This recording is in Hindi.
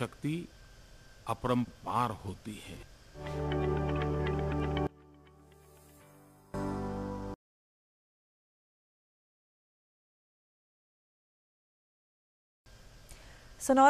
जनशक्ति अपरम्पार होती है सनौरा